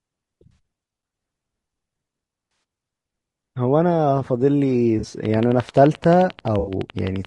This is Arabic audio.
هو انا فاضل لي س- يعني انا في تالتة او يعني